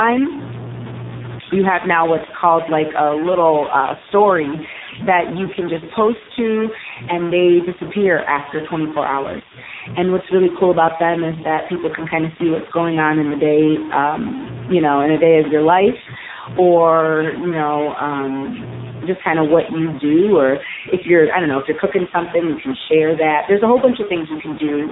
you have now what's called like a little uh, story that you can just post to and they disappear after 24 hours and what's really cool about them is that people can kind of see what's going on in the day um, you know in a day of your life or you know um, just kind of what you do or if you're i don't know if you're cooking something you can share that there's a whole bunch of things you can do